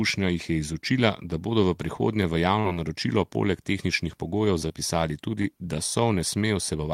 izkušnja jih je izučila, da bodo v prihodnje v javno naročilo poleg tehničnih pogojev zapisali tudi, da sol ne sme vsebovati